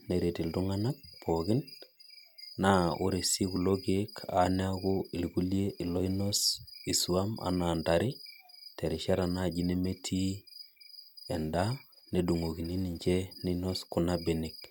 neret ltunganak pooki na ore si kulo kiek neaku irkulie loinos iswam ana ntare nemetii endaa nedungokini ninche neinos kuna benek